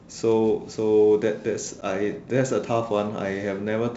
so so that that's I that's a tough one I have never